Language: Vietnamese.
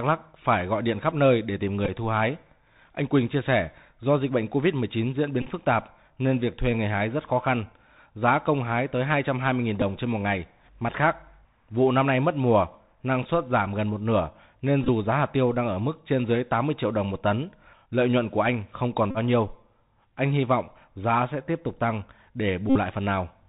lắc phải gọi điện khắp nơi để tìm người thu hái. Anh Quỳnh chia sẻ, do dịch bệnh COVID-19 diễn biến phức tạp nên việc thuê người hái rất khó khăn. Giá công hái tới 220.000 đồng trên một ngày. Mặt khác, vụ năm nay mất mùa, năng suất giảm gần một nửa nên dù giá hạt tiêu đang ở mức trên dưới 80 triệu đồng một tấn, lợi nhuận của anh không còn bao nhiêu. Anh hy vọng giá sẽ tiếp tục tăng để bù lại phần nào